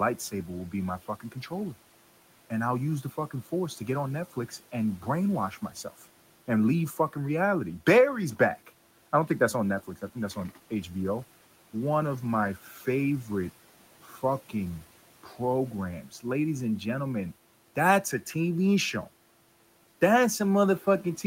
lightsaber will be my fucking controller. And I'll use the fucking force to get on Netflix and brainwash myself and leave fucking reality. Barry's back. I don't think that's on Netflix. I think that's on HBO. One of my favorite fucking programs. Ladies and gentlemen, that's a TV show. That's a motherfucking